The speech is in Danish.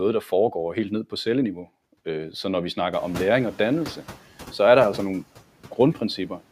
noget, der foregår helt ned på celleniveau. Øh, så når vi snakker om læring og dannelse, så er der altså nogle grundprincipper